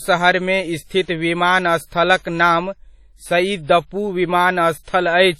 सहरमे स्थित विमानस्थलक नाम शइदपु विमानस्थल अछि।